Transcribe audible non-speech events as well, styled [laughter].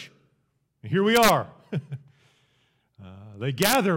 And here we are. [laughs] uh, they gather